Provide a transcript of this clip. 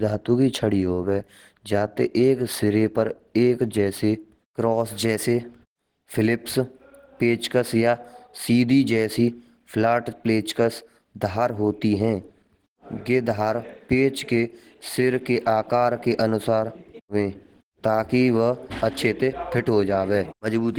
धातु की छड़ी होवे । जाते एक सिरे पर एक जैसे क्रॉस जैसे फिलिप्स पेचकस या सीधी जैसी फ्लैट पेचकस धार होती है। गे धार पेचक के शिर के आकार के अनुसार ताकि वा अच्छे ते फिट हो जावे। मजबूती